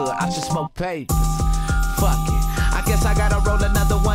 I should smoke papers. Fuck it. I guess I gotta roll another one